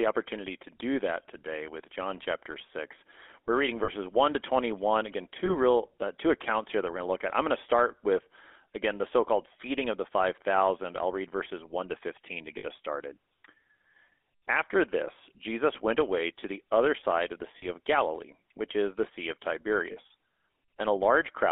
the opportunity to do that today with John chapter 6. We're reading verses 1 to 21. Again, two real uh, two accounts here that we're going to look at. I'm going to start with again the so-called feeding of the 5000. I'll read verses 1 to 15 to get us started. After this, Jesus went away to the other side of the Sea of Galilee, which is the Sea of Tiberias. And a large crowd